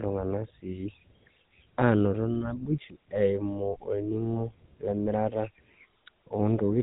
iltung'anak sii aanotoo naboishu eimu olning'o lemirata oontokitin